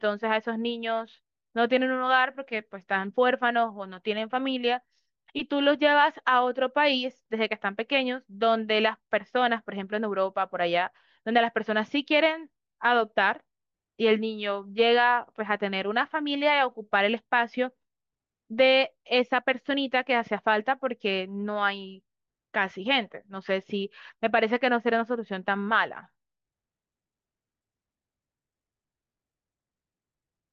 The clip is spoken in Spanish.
entonces a esos niños no tienen un hogar porque pues están huérfanos o no tienen familia y tú los llevas a otro país desde que están pequeños donde las personas, por ejemplo en Europa, por allá, donde las personas sí quieren adoptar y el niño llega pues a tener una familia y a ocupar el espacio de esa personita que hacía falta porque no hay casi gente. No sé si, me parece que no será una solución tan mala.